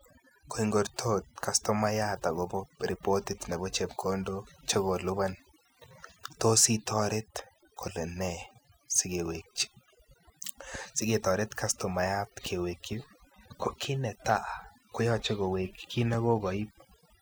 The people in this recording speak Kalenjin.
Koingortot customayat akopo repotit nepo chepkondok chokolipan tos itoreti kolene sekewekchi, siketoret customayat kewekyi ko kit netaa koyoche kowekyi kit ne kokoib